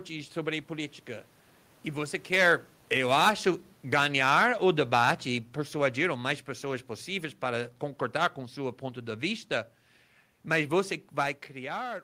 fortes sobre política e você quer, eu acho, ganhar o debate e persuadir o mais pessoas possíveis para concordar com seu ponto de vista, mas você vai criar